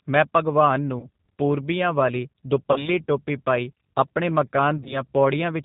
ਮੈਂ ਭਗਵਾਨ ਨੂੰ ਪੂਰਬੀਆਂ ਵਾਲੀ ਦੁਪੱਲੀ ਟੋਪੀ ਪਾਈ ਆਪਣੇ ਮਕਾਨ ਦੀਆਂ ਪੌੜੀਆਂ ਵਿੱਚ